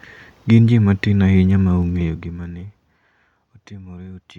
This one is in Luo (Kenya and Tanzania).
Gin ji matin ahinya ma ong`eyo gima ne otimore otieno